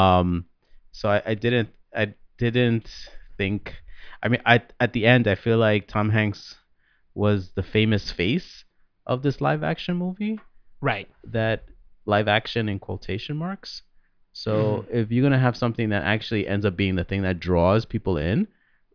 Um, so I, I didn't I didn't think I mean, I at the end, I feel like Tom Hanks was the famous face of this live action movie. Right. That live action in quotation marks. So mm-hmm. if you're gonna have something that actually ends up being the thing that draws people in,